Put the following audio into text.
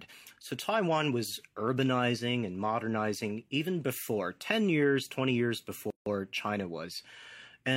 So Taiwan was urbanizing and modernizing even before 10 years, 20 years before China was.